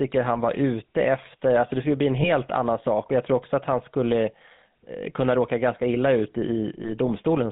han var ute efter? Alltså det skulle bli en helt annan sak och jag tror också att han skulle eh, kunna råka ganska illa ut i, i domstolen